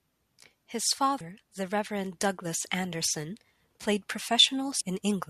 His father, the Reverend Douglas Anderson, played professional in England.